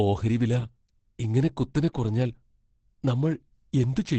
ഓഹരി വില ഇങ്ങനെ കുത്തനെ കുറഞ്ഞാൽ നമ്മൾ എന്തു ചെയ്യും?